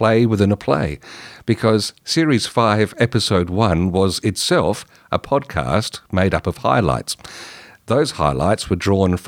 play within a play, because Series 5, Episode 1 was itself a podcast made up of highlights. Those highlights were drawn